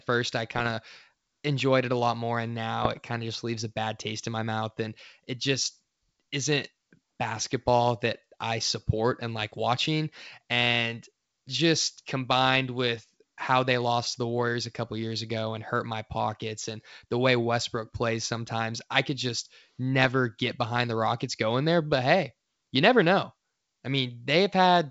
first, I kind of enjoyed it a lot more, and now it kind of just leaves a bad taste in my mouth, and it just isn't basketball that I support and like watching, and just combined with how they lost the Warriors a couple years ago and hurt my pockets and the way Westbrook plays sometimes, I could just never get behind the Rockets going there. But hey, you never know. I mean, they've had